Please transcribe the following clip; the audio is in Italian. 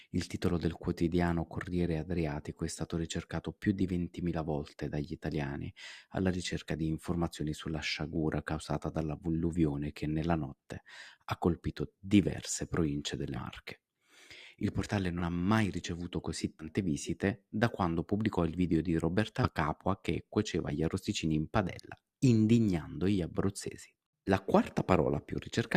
il titolo del quotidiano Corriere Adriatico è stato ricercato più di 20.000 volte dagli italiani alla ricerca di informazioni sulla sciagura causata dalla dall'alluvione che nella notte ha colpito diverse province delle Marche. Il portale non ha mai ricevuto così tante visite da quando pubblicò il video di Roberta Pacapua che cuoceva gli arrosticini in padella, indignando gli abruzzesi. La quarta parola più ricercata